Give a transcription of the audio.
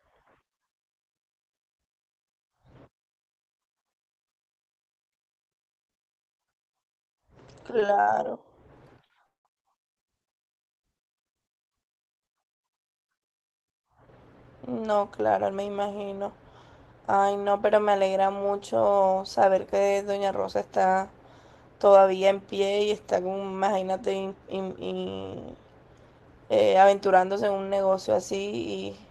Claro. No, claro, me imagino. Ay, no, pero me alegra mucho saber que Doña Rosa está todavía en pie y está como, imagínate, in- in- in- eh, aventurándose en un negocio así